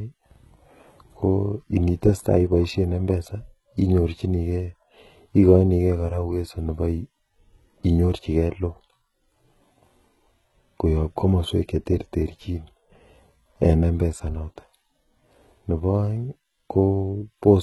ko initesetai ibaishen mpesa, ko ko nebo inyorchikee loan koyab kamasuek cheterterchin en mpesa inoton nebo aeng kobose